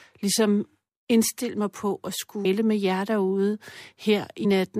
ligesom indstille mig på at skulle tale med jer derude her i natten.